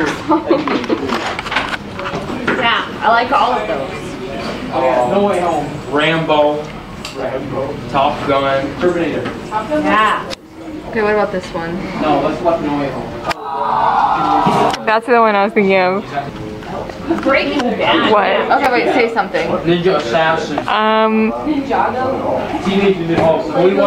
Yeah, I like all of those. Uh, no Way Home. Rambo. Rambo. Top Gun. Terminator. Top Gun? Yeah. Okay, what about this one? No, let's No Way Home. That's the one I was thinking of. Breaking down. What? Okay, wait, say something. Ninja Assassin. Um. Ninjago? Ninja.